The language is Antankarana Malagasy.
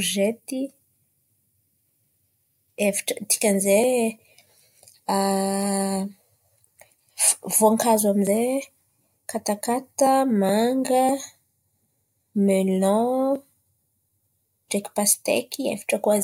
korgety, efatra dikan'zay. Voankazo amin'izay: katakata, manga, melon ndraiky pasteky, efatra koà